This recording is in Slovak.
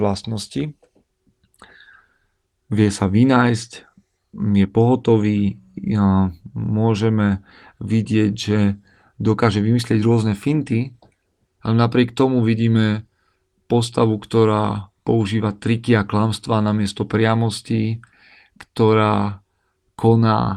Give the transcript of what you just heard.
vlastnosti, vie sa vynájsť, je pohotový, môžeme vidieť, že dokáže vymyslieť rôzne finty, ale napriek tomu vidíme postavu, ktorá používa triky a klamstvá namiesto priamosti, ktorá koná